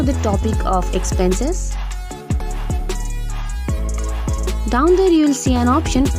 the topic of expenses. Down there you will see an option